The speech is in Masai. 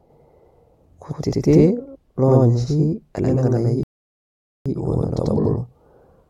kutitii lonyaa shi alee nghanayoi ewon etuu ebuluu